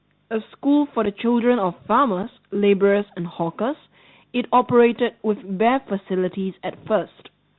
a school for the children of farmers labourers and hawkers it operated with bare facilities at first